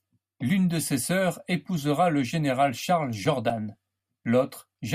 L'une de ses sœurs épousera le général Charles Jordan, l'autre